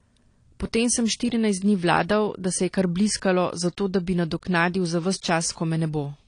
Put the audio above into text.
Potem sem štirinajst dni vladal, da se je kar bliskalo, zato da bi nadoknadil za ves čas, ko me ne bo.